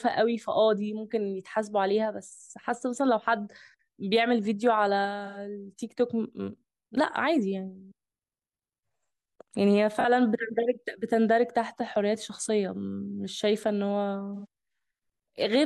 قوي فاه دي ممكن يتحاسبوا عليها بس حاسة مثلا لو حد بيعمل فيديو على التيك توك م- م- لا عادي يعني يعني هي فعلا بتندرج بتندرج تحت الحريات الشخصية م- مش شايفة ان هو غير